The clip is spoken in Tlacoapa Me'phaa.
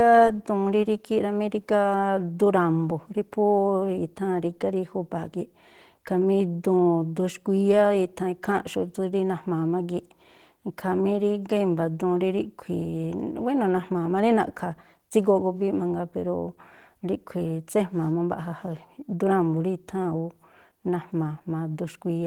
duun rí rígíꞌ rá mí, rígá duun ra̱mbu̱ rí phú i̱tháa̱n rígá rí júba̱a gii̱ꞌ, khamí duun, duun xkuíyá i̱tha̱an ikháa̱nꞌxu̱ꞌ rí najma̱a̱ má gii̱ꞌ. Khamí rígá i̱mba̱ duun rí ríꞌkhui̱ buéno̱ najma̱a̱ má rí na̱ꞌkha̱ tsígooꞌ gubííꞌ mangaa pero ríꞌkhui̱, tséjma̱a̱ má mbaꞌja ja rá. Duun ra̱mbu̱ rí i̱tháa̱n ú najma̱a̱ jma̱a duun xkuíyá,